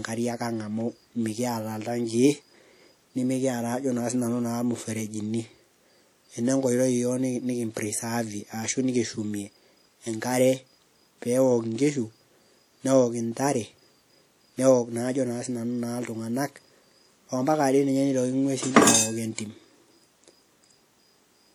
inkariak ang amu mikiata iltankii. ajo sii nanu nimikiata ilmuferejini. ena enkoitoi iyiook niki preserve ashu nikishumie enkare peeok inkishu, neok intare ajo sii nanu naa iltunganak amapaka nitoki nguesin naa aok entim.